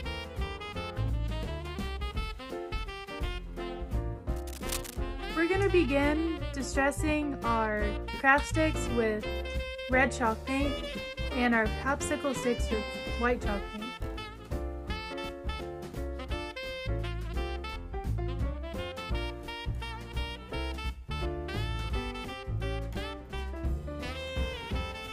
We're going to begin distressing our craft sticks with red chalk paint, and our popsicle sticks with white chalk paint.